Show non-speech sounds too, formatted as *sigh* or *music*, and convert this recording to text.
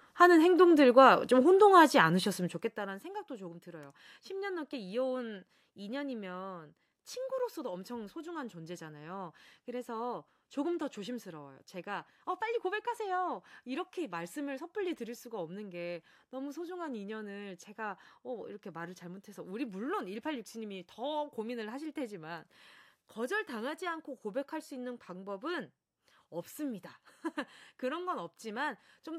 하는 행동들과 좀 혼동하지 않으셨으면 좋겠다라는 생각도 조금 들어요. 10년 넘게 이어온 인연이면 친구로서도 엄청 소중한 존재잖아요. 그래서 조금 더 조심스러워요. 제가, 어, 빨리 고백하세요! 이렇게 말씀을 섣불리 드릴 수가 없는 게 너무 소중한 인연을 제가, 어, 이렇게 말을 잘못해서, 우리 물론 1867님이 더 고민을 하실 테지만, 거절 당하지 않고 고백할 수 있는 방법은 없습니다. *laughs* 그런 건 없지만 좀